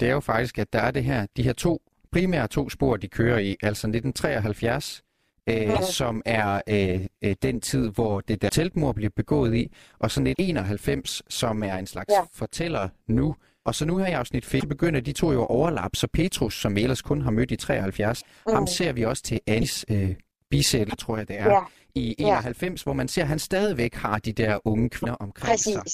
det er jo faktisk, at der er det her, de her to primære to spor, de kører i, altså 1973 øh, som er øh, øh, den tid, hvor det der teltmor bliver begået i, og så 1991, som er en slags ja. fortæller nu. Og så nu her i afsnit 4, begynder de to jo at overlappe, så Petrus, som ellers kun har mødt i 73, mm. ham ser vi også til Annis øh, bisættelse, tror jeg det er, ja. i 91, ja. hvor man ser, at han stadigvæk har de der unge kvinder omkring Præcis. sig,